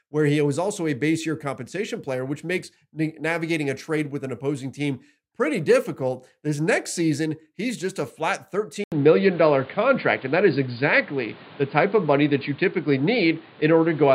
where he was also a base year compensation player, which makes navigating a trade with an opposing team pretty difficult. This next season, he's just a flat $13 million contract. And that is exactly the type of money that you typically need in order to go